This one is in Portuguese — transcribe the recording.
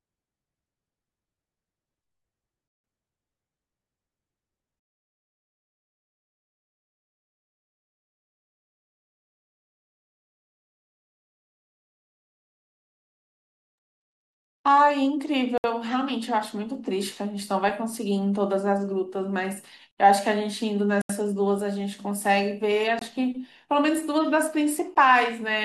Ai, incrível. Realmente, eu acho muito triste que a gente não vai conseguir ir em todas as grutas, mas eu acho que a gente indo nessas duas, a gente consegue ver, acho que pelo menos duas das principais, né?